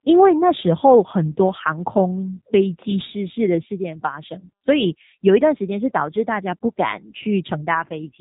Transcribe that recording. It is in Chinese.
因为那时候很多航空飞机失事的事件发生，所以有一段时间是导致大家不敢去乘搭飞机